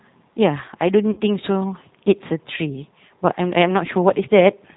ya I don't think so it's a tree but I'm not sure what is that